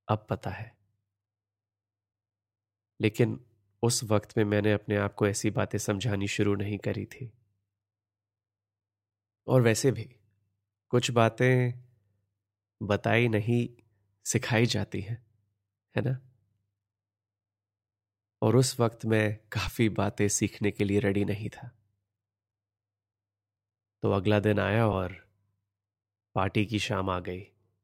अब पता है लेकिन उस वक्त में मैंने अपने आप को ऐसी बातें समझानी शुरू नहीं करी थी और वैसे भी कुछ बातें बताई नहीं सिखाई जाती हैं है ना और उस वक्त मैं काफ़ी बातें सीखने के लिए रेडी नहीं था तो अगला दिन आया और पार्टी की शाम आ गई